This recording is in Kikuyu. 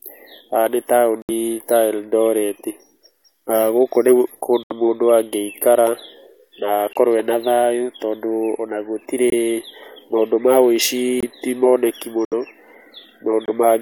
nĩ taũni ta Eldoreti. Na gũkũ nĩ kũndũ mũndũ angĩikara na akorwo ena thayũ, tondũ ona gũtirĩ, maũndũ ma wĩici timoneki mũno. Mandũ mangĩ